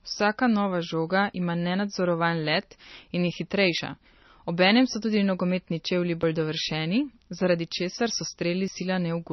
Vsaka nova žoga ima nenadzorovan let in je hitrejša, obenem so tudi nogometni čevlji bolj dovršeni, zaradi česar so streli sila